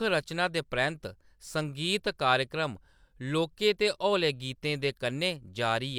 रचना दे परैंत्त, संगीत कार्यक्रम लौह्‌‌‌के ते हौले गीतें दे कन्नै जारी